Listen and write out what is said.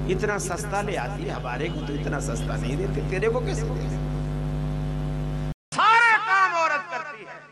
اتنا سستا لے آتی ہے ہمارے کو تو اتنا سستا نہیں دیتے تیرے کو کیسے دیتے سارے کام عورت کرتی ہے